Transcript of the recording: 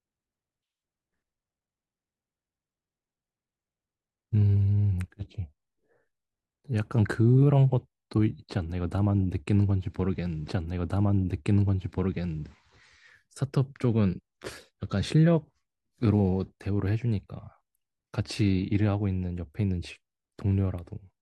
음, 그렇지. 약간 그런 것도 있지 않나? 이거 나만 느끼는 건지 모르겠는데. 스타트업 쪽은 약간 실력으로 대우를 해주니까 같이 일을 하고 있는 옆에 있는 직- 동료라도